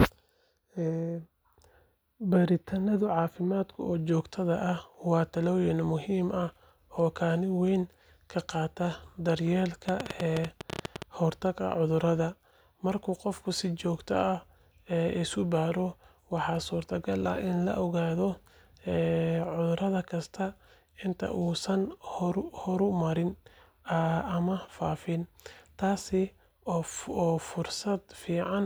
Baaritaanno caafimaad oo joogto ah waa tallaabo muhiim ah oo kaalin weyn ka qaadata daryeelka kahortagga cudurrada. Marka qofku si joogto ah isu baaro, waxaa suuragal ah in la ogaado cudur kasta inta uusan horumarin ama faafin, taas oo fursad fiican